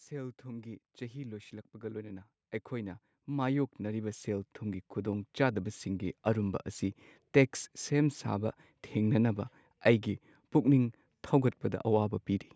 ꯁꯦꯜ-ꯊꯨꯝꯒꯤ ꯆꯍꯤ ꯂꯣꯏꯁꯤꯜꯂꯛꯄꯒ ꯂꯣꯏꯅꯅ, ꯑꯩꯈꯣꯏꯅ ꯃꯥꯢꯌꯣꯛꯅꯔꯤꯕ ꯁꯦꯜ-ꯊꯨꯝꯒꯤ ꯈꯨꯗꯣꯡꯆꯥꯗꯕꯁꯤꯡꯒꯤ ꯑꯔꯨꯝꯕ ꯑꯁꯤ ꯇꯦꯛꯁ ꯁꯦꯝꯁꯥꯕ ꯊꯦꯡꯅꯅꯕ ꯑꯩꯒꯤ ꯄꯨꯛꯅꯤꯡ ꯊꯧꯒꯠꯄꯗ ꯑꯋꯥꯕ ꯄꯤꯔꯤ ꯫